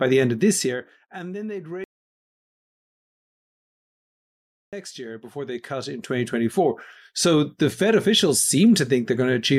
by the end of this year, and then they'd raise next year before they cut in 2024. So the Fed officials seem to think they're going to achieve